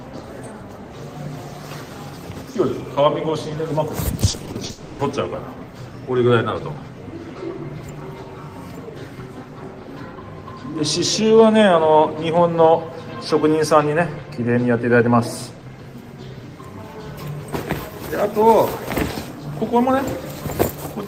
鏡越しにねうまく自撮っちゃうからこれぐらいになると。で刺繍はねあの日本の職人さんにね綺麗にやっていただいてますであとここもねこっ